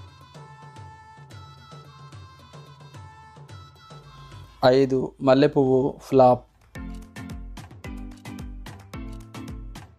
ఐదు మల్లెపువ్వు ఫ్లాప్